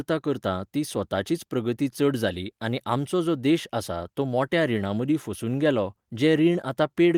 करतां करतां ती स्वताचीच प्रगती चड जाली आनी आमचो जो देश आसा तो मोट्या रिणां मदीं फसून गेलो, जें रीण आतां पेड